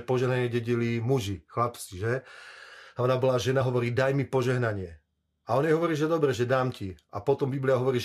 požehnanie dedili muži, chlapci, že? A ona bola žena, hovorí, daj mi požehnanie. A on jej hovorí, že dobre, že dám ti. A potom Biblia hovorí,